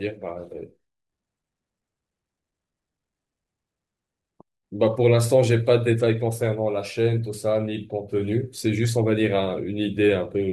dire, bah, Bah pour l'instant, j'ai pas de détails concernant la chaîne, tout ça, ni le contenu. C'est juste, on va dire, un- une idée un peu